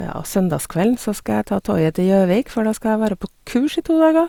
Ja, søndagskvelden så skal jeg ta toget til Gjøvik, for da skal jeg være på kurs i to dager.